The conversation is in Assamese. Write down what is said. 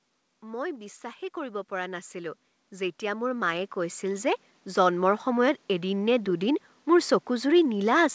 মই বিশ্বাসেই কৰিব পৰা নাছিলোঁ যেতিয়া মোৰ মায়ে কৈছিল যে জন্মৰ সময়ত এদিন নে দুদিন মোৰ চকুযুৰি নীলা